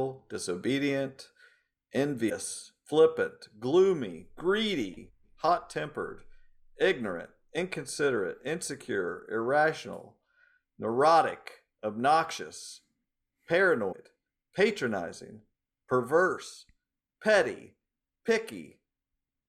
disobedient, envious, flippant, gloomy, greedy, hot tempered, ignorant, inconsiderate, insecure, irrational, neurotic, obnoxious, paranoid, patronizing, perverse, petty, picky,